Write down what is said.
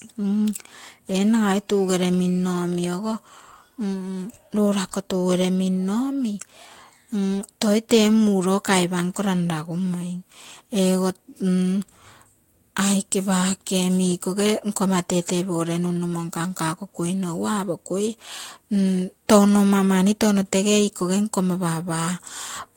ee nagai tuere minno omi ogo, rurako tuere minno omi toi tee muro kaipanko lanla gumoim ego aike pake omi ikoge nkomma tetei pogoroge nunnumo nka nka ko kuinogu apokui touno ama mani touno tege ikoge nkomma papa